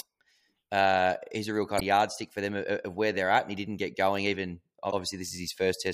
uh, he's a real kind of yardstick for them of, of, where they're at. And he didn't get going even. Obviously, this is his first test